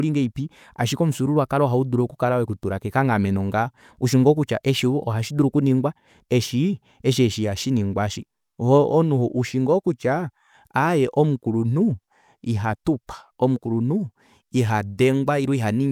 ngahelipi ashike omufyuululwakalo ohaudulu okukala wekutula kekanghameno ngoo ushi ngoo kutya eshi ohashidulu okuningwa eshi eshi ihashiningwa eshi omunhu ushi ngoo kutya aaye omukulunhu ihatukwa omukulunhu ihadengwa ile